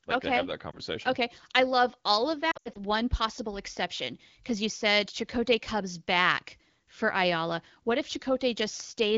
like okay. they have that conversation. Okay, I love all of that with one possible exception because you said Chakotay comes back for Ayala. What if Chakotay just stays